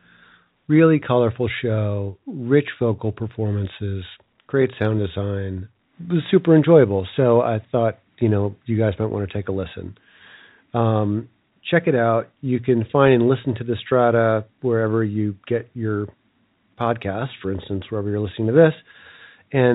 really colorful show, rich vocal performances, great sound design. It was super enjoyable. So I thought, you know, you guys might want to take a listen. Um, check it out. You can find and listen to the Strata wherever you get your podcast, for instance, wherever you're listening to this. And